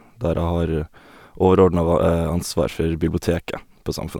Der jeg har overordnet va ansvar for biblioteket på Samfundet.